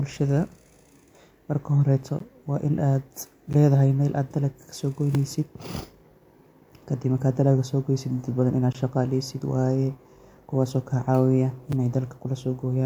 bulshada, marki horeto waa ini aad ledahay meel dhalaga kasogoynesiid, kadiib marka dhalaga so goysid intaa badhaan waa ina shaqaleysid waye kuwaas o kacawinayo ini dhalaga kulasogoyan,